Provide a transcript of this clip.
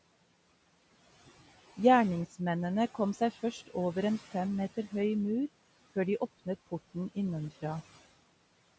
Gjerningsmennene kom seg først over en fem meter høy mur, før de åpnet porten innenfra.